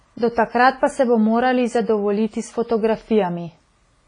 Do takrat pa se bomo morali zadovoljiti s fotografijami.